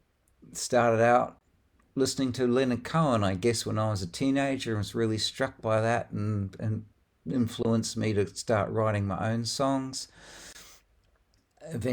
started out listening to Leonard Cohen, I guess, when I was a teenager and was really struck by that and, and influenced me to start writing my own songs.